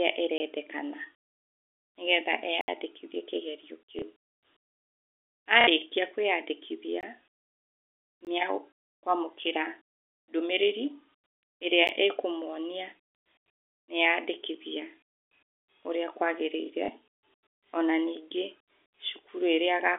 ĩrendekana, nĩgetha eyandĩkithie kĩgerio kĩu. Arĩkia kwĩyandĩkithia nĩa kwamũkĩra ndũmĩrĩri ĩrĩa ĩkũmuonia nĩeyandĩkithia ũrĩa kwagĩrĩire, ona ningĩ cukuru ĩrĩa